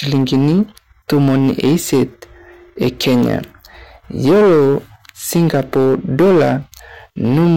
nchilingini tomon e isiet e Kenya. Yiolo Singapore dollar nemu